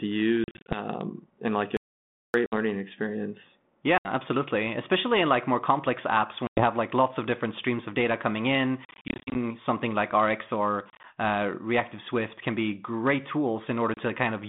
to use um, and like great learning experience. Yeah, absolutely. Especially in like more complex apps when have like lots of different streams of data coming in, using something like RX or uh, ReactiveSwift can be great tools in order to kind of